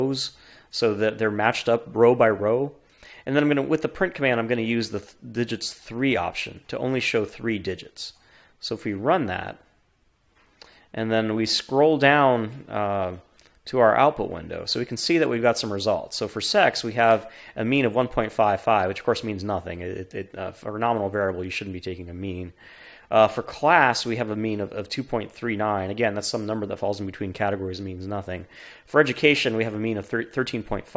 rows so that they're matched up row by row. And then I'm going to, with the print command, I'm going to use the th digits 3 option to only show three digits. So if we run that, and then we scroll down uh, to our output window. So we can see that we've got some results. So for sex, we have a mean of 1.55, which of course means nothing. It, it, uh, for a nominal variable, you shouldn't be taking a mean. Uh, for class, we have a mean of, of 2.39. Again, that's some number that falls in between categories means nothing. For education, we have a mean of 13.5.